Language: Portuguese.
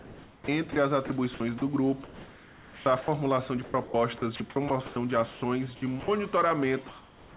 Entre as atribuições do grupo está a formulação de propostas de promoção de ações de monitoramento